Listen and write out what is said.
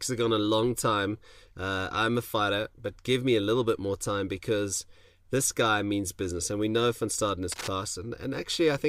hexagon a long time. Uh, I'm a fighter, but give me a little bit more time because this guy means business. And we know Van Staden is class. And, and actually, I